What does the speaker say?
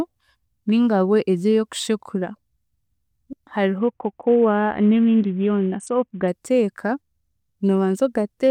ninga bwe egye ey'okushekura, hariho cocoa n'ebindi byona so okugateeka, noobaanza ogateeka